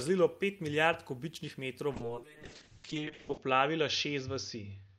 razlilo pet milijard kubičnih metrov vode, ki je poplavila šest vasi.